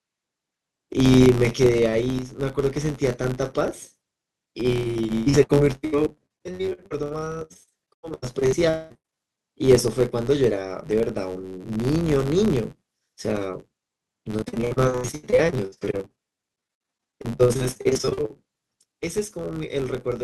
y me quedé ahí, me acuerdo que sentía tanta paz y, y se convirtió en mi recuerdo más, como más preciado. Y eso fue cuando yo era de verdad un niño, niño, o sea, no tenía más de siete años, creo. Entonces, eso, ese es como mi- el recuerdo